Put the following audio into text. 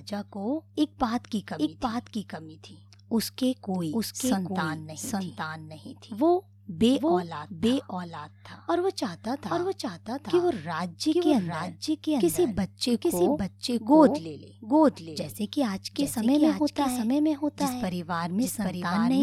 राजा को एक बात की कमी थी उसके कोई संतान नहीं थी वो बे औलाद था और वो चाहता था कि वो राज्य के अंदर किसी बच्चे को गोद ले ले जैसे कि आज के समय में होता है जिस परिवार में